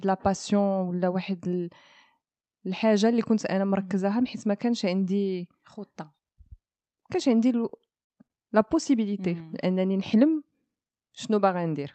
لا باسيون ولا واحد الحاجه اللي كنت انا مركزاها حيت ما كانش عندي خطه كانش عندي لا بوسيبيليتي انني نحلم شنو باغا ندير